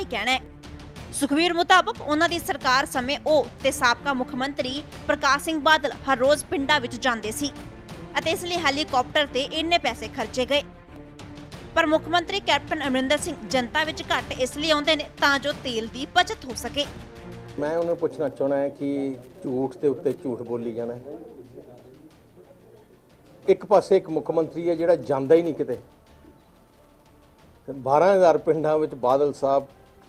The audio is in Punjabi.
ਹੀ ਕਹਿਣਾ ਹੈ ਸੁਖਵੀਰ ਮੁਤਾਬਕ ਉਹਨਾਂ ਦੀ ਸਰਕਾਰ ਸਮੇਂ ਉਹ ਤੇ ਸਾਬਕਾ ਮੁੱਖ ਮੰਤਰੀ ਪ੍ਰਕਾਸ਼ ਸਿੰਘ ਬਾਦਲ ਹਰ ਰੋਜ਼ ਪਿੰਡਾਂ ਵਿੱਚ ਜਾਂਦੇ ਸੀ ਅਤੇ ਇਸ ਲਈ ਹੈਲੀਕਾਪਟਰ ਤੇ ਇੰਨੇ ਪੈਸੇ ਖਰਚੇ ਗਏ ਪਰ ਮੁੱਖ ਮੰਤਰੀ ਕੈਪਟਨ ਅਮਰਿੰਦਰ ਸਿੰਘ ਜਨਤਾ ਵਿੱਚ ਘੱਟ ਇਸ ਲਈ ਆਉਂਦੇ ਨੇ ਤਾਂ ਜੋ ਤੇਲ ਦੀ ਬਚਤ ਹੋ ਸਕੇ ਮੈਂ ਉਹਨੂੰ ਪੁੱਛਣਾ ਚਾਹਣਾ ਹੈ ਕਿ ਝੂਠ ਦੇ ਉੱਤੇ ਝੂਠ ਬੋਲੀ ਜਾਣਾ ਇੱਕ ਪਾਸੇ ਇੱਕ ਮੁੱਖ ਮੰਤਰੀ ਹੈ ਜਿਹੜਾ ਜਾਂਦਾ ਹੀ ਨਹੀਂ ਕਿਤੇ 12000 ਪਿੰਡਾਂ ਵਿੱਚ ਬਾਦਲ ਸਾਹਿਬ